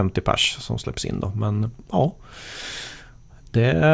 50 pers som släpps in då. Men ja... Det är